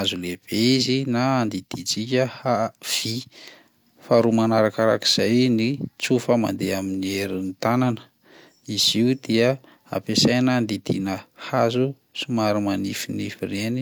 hazo lehibe izy na andidiantsika ha- vy; faharoa manarakarak'izay ny tsofa mandeha amin'ny herin'ny tanana, izy io dia ampiasaina andidiana hazo somary manifinify ireny